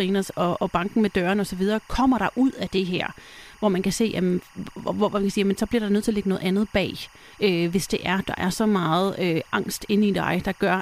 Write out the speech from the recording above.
skriner og, og banken med døren osv., kommer der ud af det her, hvor man kan se, jamen, hvor, hvor man kan sige, jamen, så bliver der nødt til at ligge noget andet bag, øh, hvis det er, der er så meget øh, angst inde i dig, der gør,